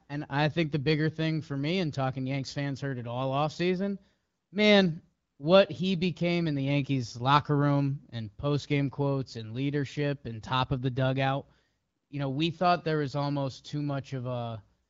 and I think the bigger thing for me and talking Yanks fans heard it all off season, man what he became in the Yankees locker room and post game quotes and leadership and top of the dugout. You know, we thought there was almost too much of a.